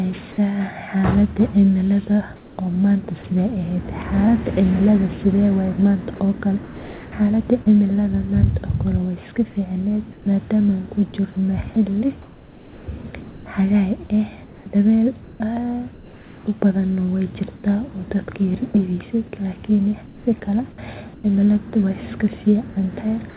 xalada cimiladha sedhewaye manta oo kale